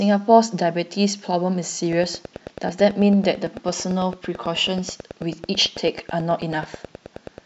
Singapore's diabetes problem is serious does that mean that the personal precautions we each take are not enough